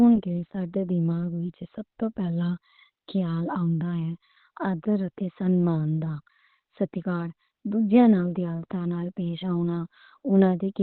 ساڈے دماغ تے سب توں پہلا خیال آؤندا ہے۔ آدر تے سنمان۔ دوجیاں نال عزت نال پیش آنا۔ اوہناں دی